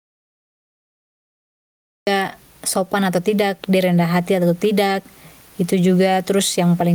juga sopan atau tidak de rendah hati atau tidak itu juga trus yang paling